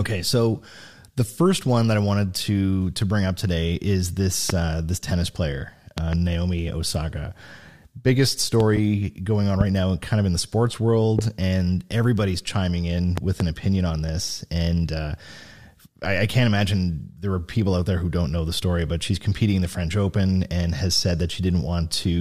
Okay, so the first one that I wanted to to bring up today is this uh, this tennis player uh, Naomi Osaka. Biggest story going on right now, kind of in the sports world, and everybody's chiming in with an opinion on this. And uh, I, I, can't imagine there are people out there who don't know the story, but she's competing in the French Open and has said that she didn't want to